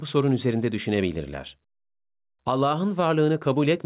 bu sorun üzerinde düşünebilirler. Allah'ın varlığını kabul